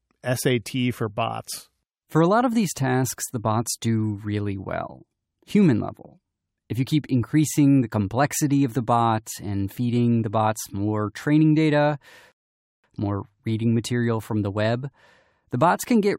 SAT for bots. For a lot of these tasks, the bots do really well, human level. If you keep increasing the complexity of the bot and feeding the bots more training data, more reading material from the web, the bots can get